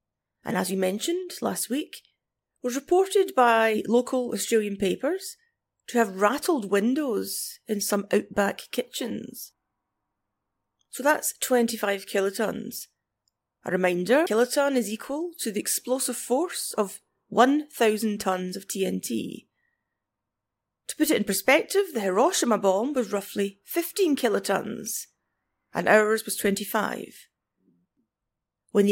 and as you mentioned last week, was reported by local Australian papers to have rattled windows in some outback kitchens. So that's 25 kilotons. A reminder kiloton is equal to the explosive force of 1,000 tons of TNT. To put it in perspective, the Hiroshima bomb was roughly 15 kilotons, and ours was 25. When the